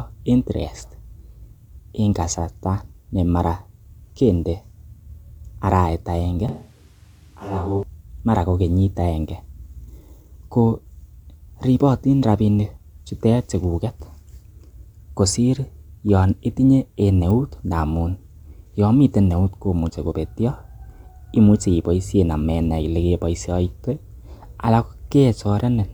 interest en kasarta namara kende arawet agenge anan ko mara ko kenyit agenge. Ko ribotin rabinik chuto chukuget kosir yon itinye en eut ndamun yomiten eut komuche kobetyo, imuch eiboisien amenai ele keboisioite ala kechorenin